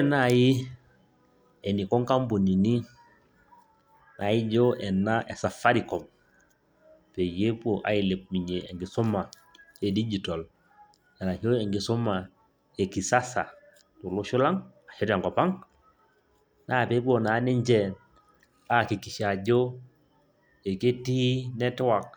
naagi eneiko inkampunini naijo ena esafaricom, peyie epuo ailepunyie enkisuma e digital arashu enkisuma ekiasasa tolosho lang' ashu tenkopang' naapeepuo naa ninje akikisha ajo eketii network